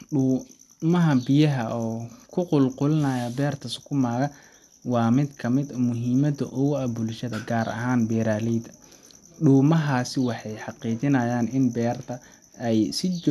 dhuumaha biyaha ku qulqulaya beerta sukuma waa mid aad muhiim ugu ah bulshada, gaar ahaan beeralayda. Dhuumahaas waxay xaqiijiyaan in beeraha si